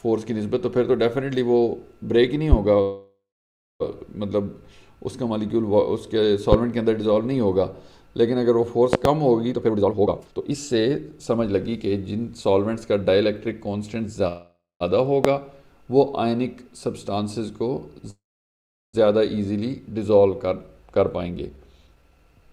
force की नस्बत तो फिर तो डेफिनेटली वो ब्रेक ही नहीं होगा मतलब उसका मालिक्यूल उसके सॉल्वेंट के अंदर डिज़ोल्व नहीं होगा लेकिन अगर वो फोर्स कम होगी तो फिर वो डिज़ोल्व होगा तो इससे समझ लगी कि जिन सॉल्वेंट्स का डायलैक्ट्रिक कॉन्सटेंट ज़्यादा होगा वो आयनिक सब्सटेंसेस को ज़्यादा इजीली डिज़ोल्व कर कर पाएंगे